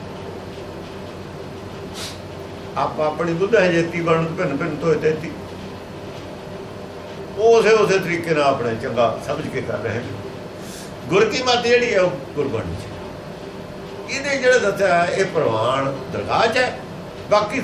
ਆਪ ਆਪਣੀ ਬੁੱਧ ਹੈ ਜੇਤੀ ਬਣ ਭਿੰਨ ਭਿੰਨ ਤੋਂ ਉਹ ਉਸੇ ਉਸੇ ਤਰੀਕੇ ਨਾਲ ਆਪਣੇ ਚੰਗਾ ਸਮਝ ਕੇ ਕਰ ਰਹੇ ਗੁਰ ਕੀ ਮਤ ਜਿਹੜੀ ਹੈ ਉਹ ਗੁਰਬਾਣੀ ਚ ਇਹਦੇ ਜਿਹੜਾ ਦੱਸਿਆ ਇਹ ਪ੍ਰਵਾਨ ਦਰਗਾਹ ਚ ਹੈ ਬਾਕੀ